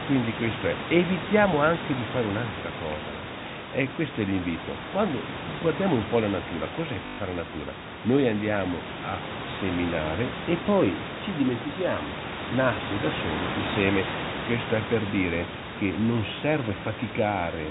Quindi questo è. Evitiamo anche di fare un'altra cosa. E questo è l'invito. Quando guardiamo un po' la natura, cos'è che fa la natura? Noi andiamo a seminare e poi ci dimentichiamo. Nasce da solo il seme. Questo è per dire che non serve faticare